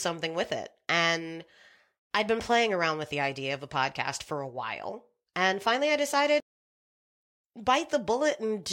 something with it. And I'd been playing around with the idea of a podcast for a while. And finally I decided bite the bullet and